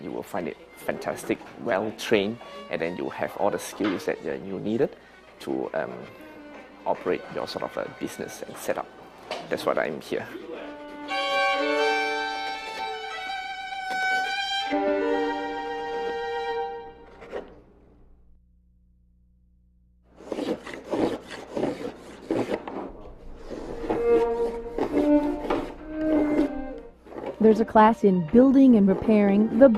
you will find it fantastic, well trained, and then you have all the skills that uh, you needed to um, operate your sort of a uh, business and setup. That's what I'm here. There's a class in building and repairing the